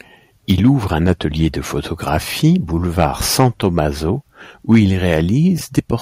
Il ouvre un atelier de photographie boulevard San Tommaso où il réalise des